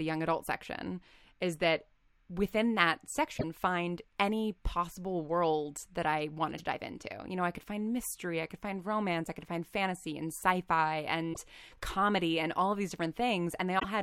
the young adult section is that within that section find any possible world that I wanted to dive into. You know, I could find mystery, I could find romance, I could find fantasy and sci-fi and comedy and all of these different things and they all had